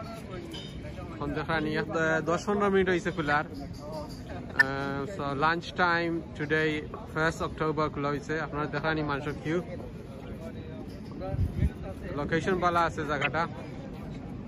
এখন দেখা নিয়ে দশ পনেরো মিনিট হয়েছে খোলার so lunch time today first October খোলা হয়েছে আপনারা দেখা নি মানুষের কিউ লোকেশন ভালো আছে জায়গাটা